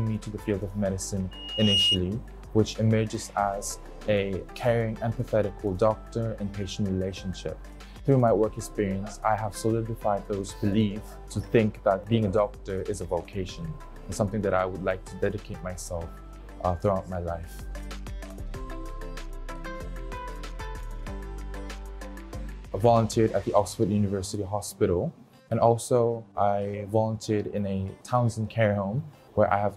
me to the field of medicine initially, which emerges as a caring, empathetical doctor and patient relationship. Through my work experience, I have solidified those beliefs to think that being a doctor is a vocation and something that I would like to dedicate myself uh, throughout my life. I volunteered at the Oxford University Hospital. And also, I volunteered in a Townsend care home where I have